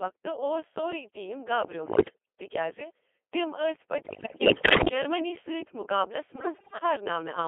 وقتہٕ اوس سوروے ٹیٖم گابریومٗت تِکیٛازِ تِم ٲسۍ پٔتمہِ لٹہِ جرمٔنِی سۭتۍ مُقابلَس منٛز ہارناونہٕ